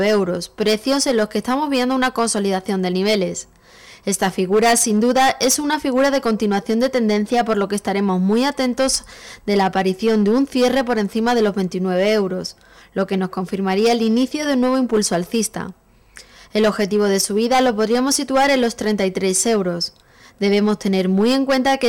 euros, precios en los que estamos viendo una consolidación de niveles. Esta figura, sin duda, es una figura de continuación de tendencia, por lo que estaremos muy atentos de la aparición de un cierre por encima de los 29 euros, lo que nos confirmaría el inicio de un nuevo impulso alcista. El objetivo de subida lo podríamos situar en los 33 euros. Debemos tener muy en cuenta que